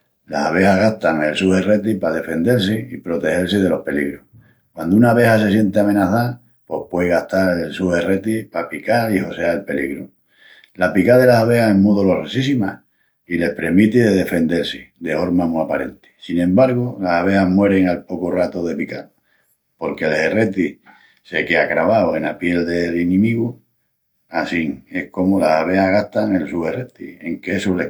Las abejas gastan el su herreti pa defendel-si i protegel-si delos peligrus. Quandu una abeja se sienti amenazá, pos puei gastal el su herreti pa pical i hosseal el peligru. La picá delas abejas es mu dolorosíssima i les premiti de defendel-si de horma mu aparenti. Sin embargu, las abejas muerin al pocu ratu de pical, porque'l herreti se quea cravau ena piel del inimigu. Assín es comu las abejas gastan el su herreti, enque essu les